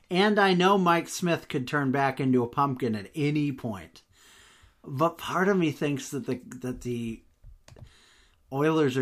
and i know mike smith could turn back into a pumpkin at any point but part of me thinks that the that the Oilers are